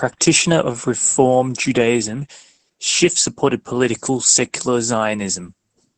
practitioner of Reform Judaism, Schiff supported political, secular Zionism.